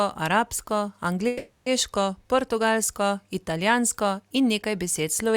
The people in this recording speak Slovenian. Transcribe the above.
arabsko, angleško, portugalsko, italijansko in nekaj besed